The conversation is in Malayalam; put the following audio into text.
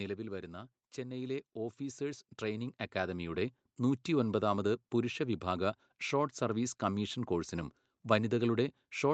നിലവിൽ വരുന്ന ചെന്നൈയിലെ ഓഫീസസേഴ്സ് ട്രയിനിംഗ് അക്കാദമിയുടെ നൂറ്റി ഒമ്പതാമത് പുരുഷ വിഭാഗ ഷോർട്ട് സർവ്വീസ് കമ്മീഷൻ കോഴ്സിനും, വനിതകളുടെ ഷോർട്ട്